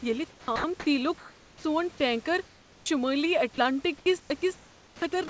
ییٚلہ خام تیلک سون ٹینکر شمٲلی اٹلانٹک کس أکس